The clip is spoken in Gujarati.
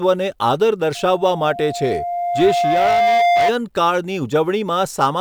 તત્ત્વને આદર દર્શાવવા માટે છે, જે શિયાળાની અયનકાળની ઉજવણીમાં સામાન્ય